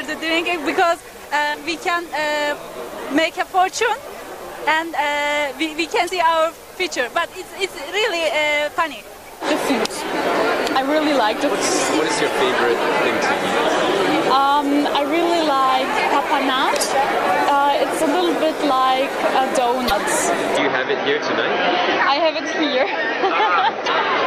the drinking because uh, we, can make a fortune and we, we can see our future. But it's, it's really funny. The food. I really like the What's, food. What is your favorite thing to eat? Um, I really like papanas a little bit like a donut. Do you have it here tonight? I have it here. ah, gone.